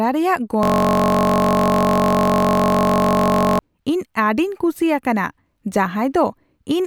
ᱨᱮᱭᱟᱜ ᱜᱚᱱᱚᱝ ᱤᱧ ᱟᱹᱰᱤᱧ ᱠᱩᱥᱤ ᱟᱠᱟᱱᱟ ᱾ ᱡᱟᱦᱟᱭ ᱫᱚ ᱤᱧ